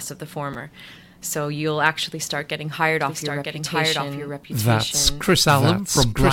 of the former. So you'll actually start getting hired off your reputation. That's Chris Allen from Black